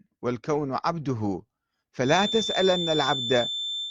والكون عبده فلا تسألن العبد